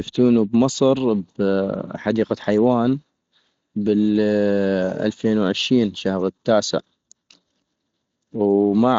شفتونو لمصر بحديقة حيوان ، بالالفين وعشين ، شهغ التاسع - وما